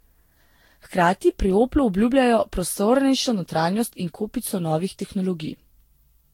Hkrati pri Oplu obljubljajo prostornejšo notranjost in kopico novih tehnologij.